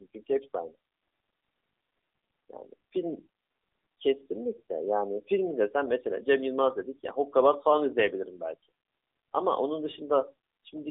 Çünkü hepsi aynı. Yani film kesinlikle yani film desem mesela Cem Yılmaz dedik ya Hokkabaz falan izleyebilirim belki. Ama onun dışında şimdiki